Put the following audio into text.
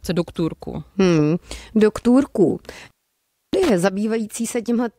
doktůrku. Hmm. Doktůrku. zabývající se tímhle